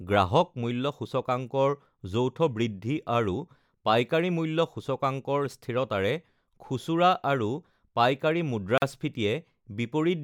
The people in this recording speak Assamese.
গ্ৰাহক মূল্য সূচকাংক ৰ যৌথ বৃদ্ধি আৰু পাইকাৰী মূল্য সূচকাংকৰ স্থিৰতাৰে খুচুৰা আৰু পাইকাৰী মুদ্ৰস্ফীতিয়ে বিপৰীত